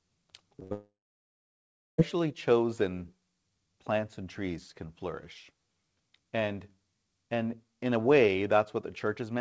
where specially chosen plants and trees can flourish. And and in a way, that's what the church is